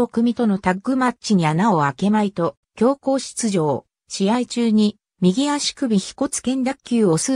組とのタッグマッチに穴を開けまいと、強行出場。試合中に、右足首飛骨剣脱臼を数